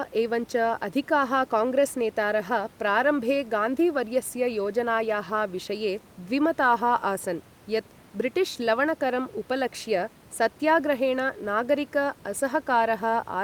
एवञ्च अधिकाः काङ्ग्रेस् नेतारः प्रारम्भे गान्धी वर्यस्य योजनायाः विषये द्विमताः आसन्, यत् ब्रिटिश् लवण करम् उपलक्ष्य सत्याग्रहेण नागरिक असहकारः